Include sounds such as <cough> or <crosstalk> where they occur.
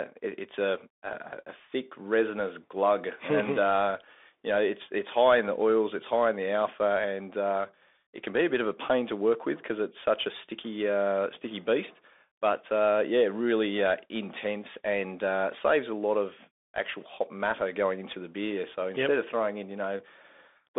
it, it's a, a, a, thick resinous glug, <laughs> and uh, you know it's it's high in the oils, it's high in the alpha, and uh, it can be a bit of a pain to work with because it's such a sticky uh, sticky beast. But uh, yeah, really intense and saves a lot of actual hot matter going into the beer. So instead yep. of throwing in, you know,